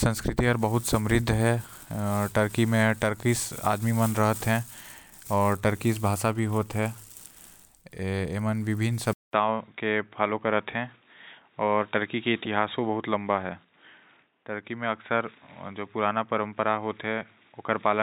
संस्कृति हर बहुत समृद्ध है यहां रहे वाला मन टर्किश कहलाते जो दुनिया भर के सभ्यता ल फॉलो करते आऊ साथ ही साथ एकर इतिहास भी बहुत लंबा है आऊ एमा तुर्की